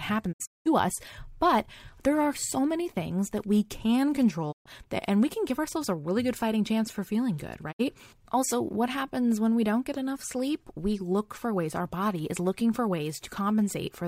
happens to us, but there are so many things that we can control that and we can give ourselves a really good fighting chance for feeling good, right? Also, what happens when we don't get enough sleep? We look for ways, our body is looking for ways to compensate for